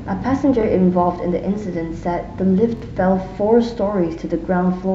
a passenger involved in the incident said the lift fell four storeys to the ground